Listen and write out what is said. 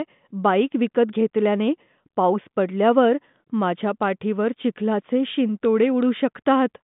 Bike विकत घेतल्याने पाऊस पडल्यावर माझ्या पाठीवर चिखलाचे शिंतोडे उडू शकतात.